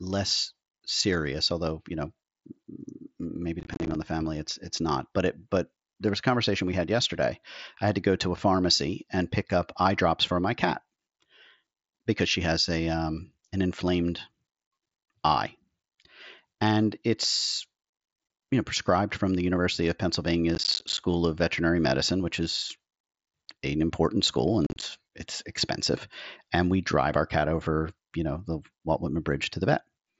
less serious, although you know, maybe depending on the family, it's it's not. But it but there was a conversation we had yesterday. I had to go to a pharmacy and pick up eye drops for my cat because she has a um, an inflamed eye, and it's you know prescribed from the University of Pennsylvania's School of Veterinary Medicine, which is an important school and it's expensive. And we drive our cat over, you know, the Walt Whitman Bridge to the vet